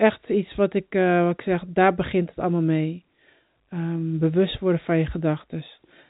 echt iets wat ik, eh, wat ik zeg, daar begint het allemaal mee. Ehm, bewust worden van je gedachten.